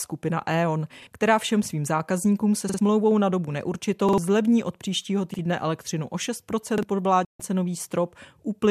skupina E.ON, která všem svým zákazníkům se smlouvou na dobu neurčitou zlevní od příštího týdne elektřinu o 6% pod vládní cenový strop, u plynu